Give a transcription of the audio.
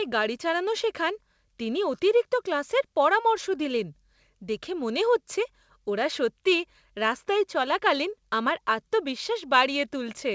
গাড়ি চালানো শেখান তিনি অতিরিক্ত ক্লাসের পরামর্শ দিলেন। দেখে মনে হচ্ছে ওরা সত্যিই রাস্তায় চলাকালীন আমার আত্মবিশ্বাস বাড়িয়ে তুলছে!